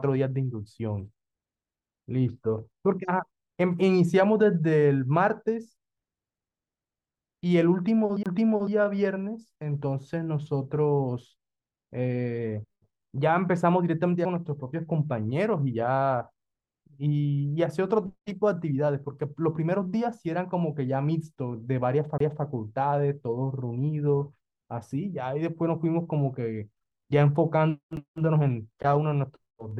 días de inducción. Listo. Porque ajá, em- iniciamos desde el martes y el último día viernes, entonces nosotros eh, ya empezamos directamente con nuestros propios compañeros y ya y, y hacía otro tipo de actividades, porque los primeros días sí eran como que ya mixto, de varias facultades, todos reunidos, así, ya, y después nos fuimos como que ya enfocándonos en cada uno de nuestros